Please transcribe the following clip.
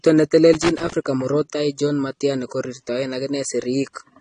netelelchin Afrika Murot Tai John Matiani kokorirtaen akine siriik.